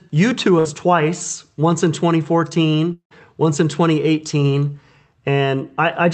you to us twice once in 2014 once in 2018 and i, I